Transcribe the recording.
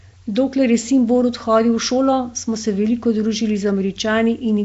Dokler je sin Borut hodil v šolo, smo se veliko družili z Američani in